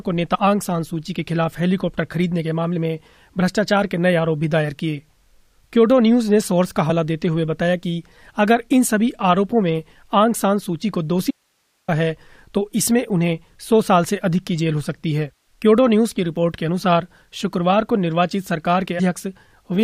को नेता आंग सान सूची के खिलाफ हेलीकॉप्टर खरीदने के मामले में भ्रष्टाचार के नए आरोप भी दायर किए क्योटो न्यूज़ ने सोर्स का हवाला देते हुए बताया कि अगर इन सभी आरोपों में आंग सान सूची को दोषी जाता है तो इसमें उन्हें 100 साल से अधिक की जेल हो सकती है क्योटो न्यूज़ की रिपोर्ट के अनुसार शुक्रवार को निर्वाचित सरकार के अध्यक्ष विन